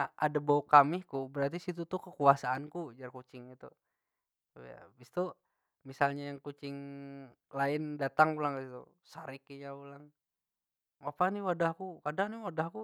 ada bau kamih ku berarti situ tu kekuasaanku jar kucingnya tu. habis tu misalnya kucing lain datang pulang kaytu, sarik inya pulang. Apa ni wadah ku! Kada ni wadah ku,